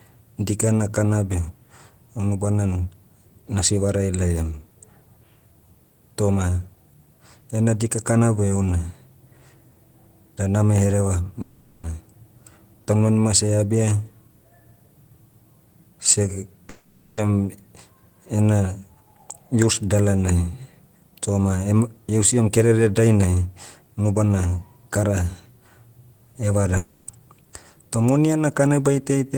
Dika ena kana beh, unubana, n- nasivarai laiam. Toma, ena dika kana beh houna, da name hereva, Taunmanima seh eabia, se- seiusiam ena use dalanai. Toma em- iusiam kerere dainai, unubana, kara, evaram. Toh moni ena kana baita itaia